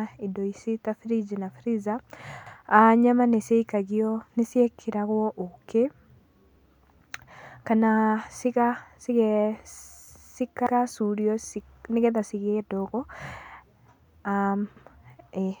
indo ici ta burinji na freezer, nyama nĩ ciekĩragwo ukĩ, kana cigacurio, nĩgetha cigĩe ndogo, ĩĩ,